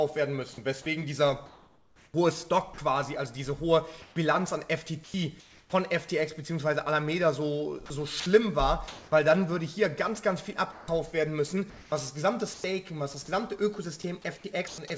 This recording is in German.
werden müssen, weswegen dieser hohe Stock quasi, also diese hohe Bilanz an FTT von FTX bzw. Alameda so, so schlimm war, weil dann würde hier ganz, ganz viel abgekauft werden müssen, was das gesamte Staking, was das gesamte Ökosystem FTX und